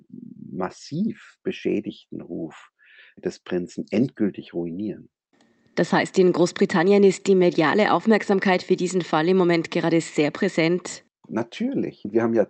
massiv beschädigten Ruf des Prinzen endgültig ruinieren. Das heißt, in Großbritannien ist die mediale Aufmerksamkeit für diesen Fall im Moment gerade sehr präsent. Natürlich. Wir haben ja